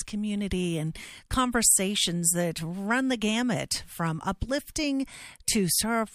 community and conversations that run the gamut from uplifting to sorrowful